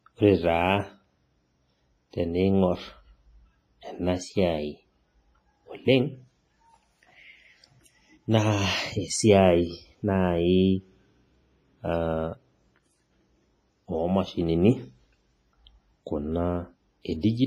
Ore taa teneing'or ena siai oleng' naa esiai naaji oo mashinini kuna e dijitol,